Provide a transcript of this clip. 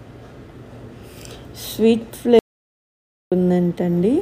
sweet flavour ఉంటుందంటండి